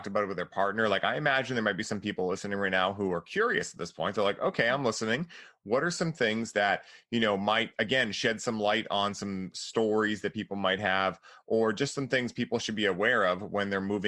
about it with their partner. Like, I imagine there might be some people listening right now who are curious at this point. They're like, okay, I'm listening. What are some things that, you know, might again shed some light on some stories that people might have, or just some things people should be aware of when they're moving